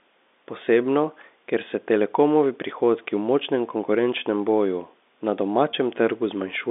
Posebno, ker se Telekomovi prihodki v močnem konkurenčnem boju na domačem trgu zmanjšujejo,